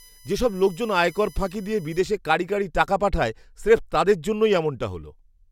যেসব লোকজন আয়কর ফাঁকি দিয়ে বিদেশে কাঁড়ি কাঁড়ি টাকা পাঠায়, স্রেফ তাদের জন্যই এমনটা হল!